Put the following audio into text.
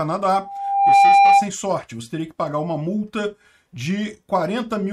Canadá, você está sem sorte. Você teria que pagar uma multa de 40 mil